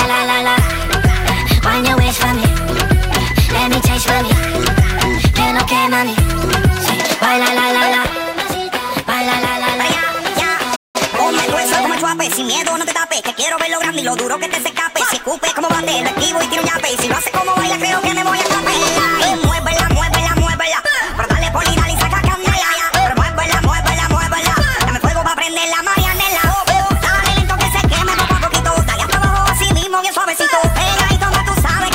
la, la, la. Wind your waist, mami. Let me taste, me, Que lo que, mami. Baila, la, la, la. Baila, la, la, la. Ya, Come grueso, come chuape, sin miedo no te tapes Que quiero verlo grande y lo duro que te se escape Si escupe como bate, lo activo y tiro un yape Si no hace como baila creo que me voy a